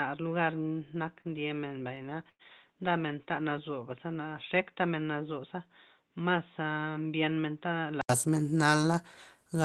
nar lugar nak ndyemen mbayna ndamen nta nazuba za naxekta men nazu za, mas'aa mbyen men'ta laz men nala',